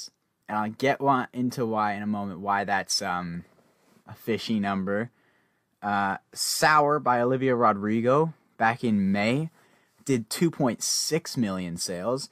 and I'll get why, into why in a moment why that's um, a fishy number. Uh, Sour by Olivia Rodrigo back in May did 2.6 million sales,